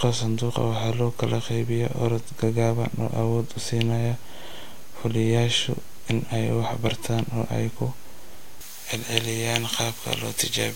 Sanduuqa-sanduuqa waxa loo kala qaybiyaa orod gaagaaban oo awood u siinaya fuliyayaashu in ay wax bartaan oo ay ku celceliyaan qaabka loo